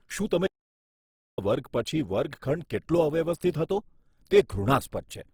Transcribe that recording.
શું તમે વર્ગ પછી વર્ગખંડ કેટલો અવ્યવસ્થિત હતો? તે ઘૃણાસ્પદ છે.